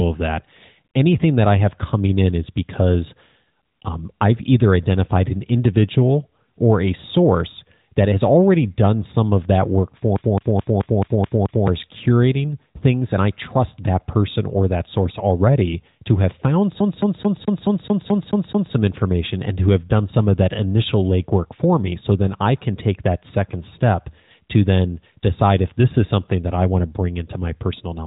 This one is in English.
of that. Anything that I have coming in is because um, I've either identified an individual or a source that has already done some of that work for far as curating things. And I trust that person or that source already to have found some information and to have done some of that initial legwork for me. So then I can take that second step to then decide if this is something that I want to bring into my personal